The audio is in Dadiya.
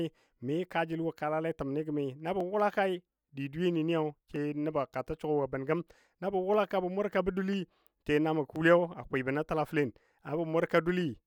mi kaa jəl wo kala a təmni gəme nabɔ wulakai di dweyeni sai nəb, katə sugul wo a bəngəm na bə wulaka bə murkabə dul sai namɔ kuuliyo kwibən na təla fəlen a bɔ mʊrka duli